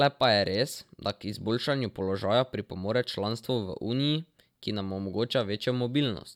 pa je res, da k izboljšanju položaja pripomore članstvo v uniji, ki nam omogoča večjo mobilnost.